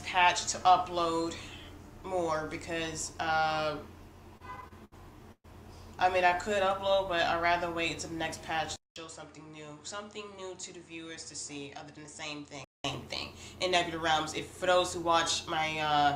patch to upload more because uh, I mean, I could upload, but I'd rather wait until the next patch to show something new. Something new to the viewers to see other than the same thing, same thing. In Nebula Realms, if for those who watch my, uh,